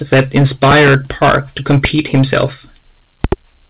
that inspired Park to compete himself.